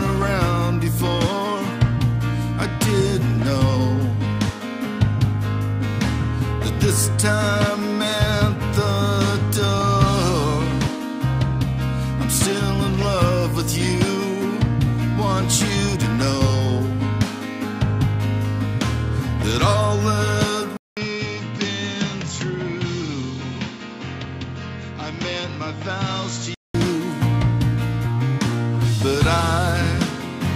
I didn't know that this time at the door I'm still in love with you. Want you to know that all that we've been through, I meant my vows to you.